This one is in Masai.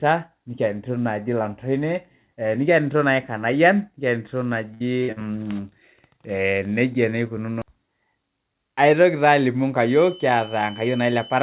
nikiata entito naji lantoine, nikiata entito naji kanayian, nikiata entito naji eh nejia neikununo. Aitoki taa alimu nkayiok. Kiata enkayioni naji leparakuo,